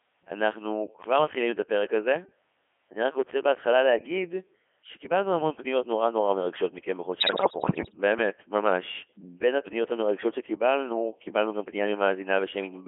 אנחנו כבר מתחילים את הפרק הזה. אני רק רוצה בהתחלה להגיד שקיבלנו המון פניות נורא נורא מרגשות מכם בחודשיים האחרונים, באמת, ממש. בין הפניות המרגשות שקיבלנו, קיבלנו גם פנייה ממאזינה בשם ענבר